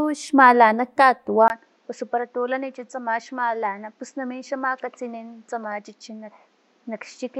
xmalana katuwan osu para tu lanichats tsama xmalana pus namin xa makatsininan tsama chichi nak xchiki